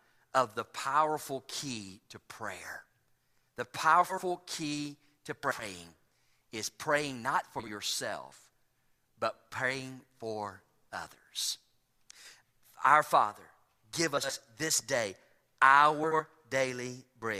of the powerful key to prayer. The powerful key to praying is praying not for yourself, but praying for others. Our Father, give us this day our daily bread